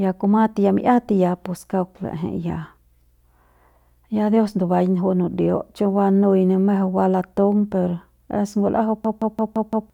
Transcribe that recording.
Ya kumat ya mi'iat pus kauk la'ejei ya, ya dios ndubaik nuju'u nudeut chu ba nui ne mejeu ba latung per aives ngul'ajau